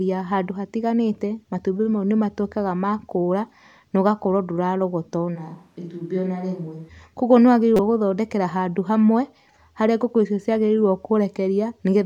handũ hatiganĩte, matumbĩ mau nĩ matwĩkaga ma kũra, na ũgakorwo ndũrarogota ona itumbĩ ona rĩmwe. Kogwo nĩ wagĩrĩirwo gũthondekera handũ hamwe, harĩa ngũkũ icio cĩagĩrĩirwo kũrekeria, nĩgetha